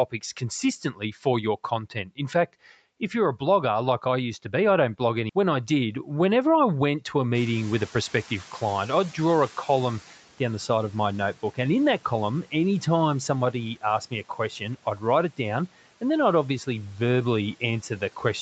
topics consistently for your content. In fact, if you're a blogger like I used to be, I don't blog when I did, whenever I went to a meeting with a prospective client, I'd draw a column down the side of my notebook. And in that column, anytime somebody asked me a question, I'd write it down and then I'd obviously verbally answer the question